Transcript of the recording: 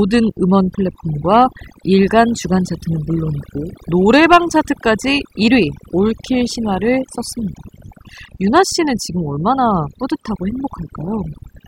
모든 음원 플랫폼과 일간 주간 차트는 물론이고 노래방 차트까지 1위 올킬 신화를 썼습니다. 윤하 씨는 지금 얼마나 뿌듯하고 행복할까요?